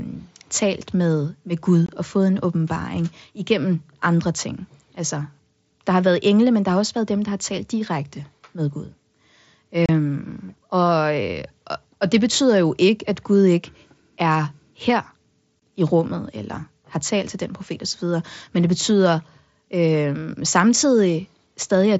talt med, med Gud og fået en åbenbaring igennem andre ting. Altså, der har været engle, men der har også været dem, der har talt direkte med Gud. Øhm, og, øh, og, og det betyder jo ikke, at Gud ikke er her i rummet, eller har talt til den profet osv., men det betyder øhm, samtidig stadig, at